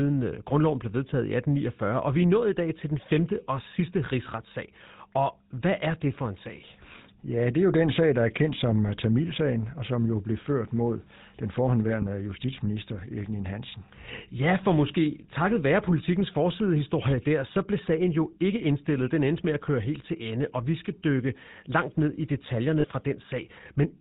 øh, grundloven blev vedtaget i 1849, og vi er nået i dag til den femte og sidste rigsretssag. Og hvad er det for en sag? Ja, det er jo den sag, der er kendt som Tamilsagen, og som jo blev ført mod den forhåndværende justitsminister Erik Nien Hansen. Ja, for måske takket være politikens historie der, så blev sagen jo ikke indstillet. Den endte med at køre helt til ende, og vi skal dykke langt ned i detaljerne fra den sag. Men